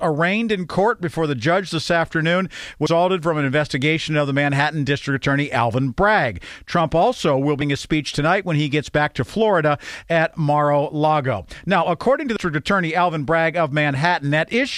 arraigned in court before the judge this afternoon, which resulted from an investigation direction of the Manhattan District Attorney Alvin Bragg. Trump also will be giving a speech tonight when he gets back to Florida at Mar-a-Lago. Now, according to the District Attorney Alvin Bragg of Manhattan, at issue